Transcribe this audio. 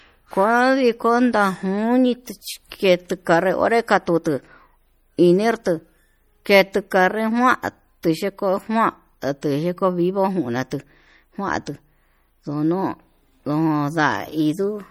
konde uni chí kendo kanri onré katutu inertuu kenro kuane ngua tiyeko mua'a ateyeko vivo njuna'a atu kuandu, ndono ondai nduu